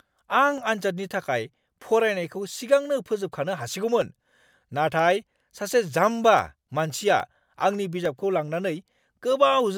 आं आन्जादनि थाखाय फरायनायखौ सिगांनो फोजोबखानो हासिगौमोन, नाथाय सासे जाम्बा मानसिया आंनि बिजाबखौ लांनानै गोबावजोंसो